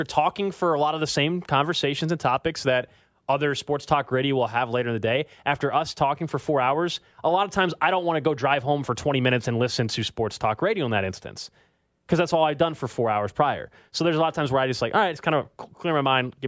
talking for a lot of the same conversations and topics that other Sports Talk Radio will have later in the day. After us talking for four hours, a lot of times I don't want to go drive home for 20 minutes and listen to Sports Talk Radio in that instance because that's all I've done for four hours prior. So there's a lot of times where I just like, all right, it's kind of clear my mind, give